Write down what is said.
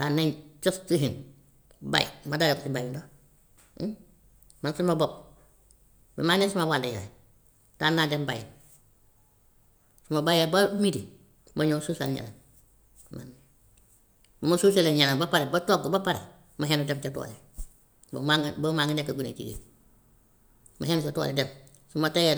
daan nañ bay ba. Man suma bopp ba may ne suma wàlli yaay daan naa dem béyi, su ma béyee ba midi ma ñëw suusal ñam man, bu ma suusalee ñam yi ba pare ba togg ba pare ma xenu dem ca tool ya, boobu maa ngi boobu maa ngi nekk ma xenu sa tool yi dem, su ma teyee